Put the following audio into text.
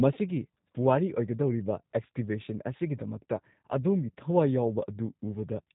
ꯃꯁꯤꯒꯤ ꯄꯨꯋꯥꯔꯤ ꯑꯣꯏꯒꯗꯧꯔꯤꯕ ꯑꯦꯛꯁꯀꯦꯚꯦꯁꯟ ꯑꯁꯤꯒꯤꯗꯃꯛꯇ ꯑꯗꯣꯝꯒꯤ ꯊꯋꯥꯏ ꯌꯥꯎꯕ ꯑꯗꯨ ꯎꯕꯗ